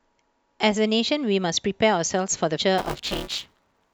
as A nation we must prepare ourselves for the future of change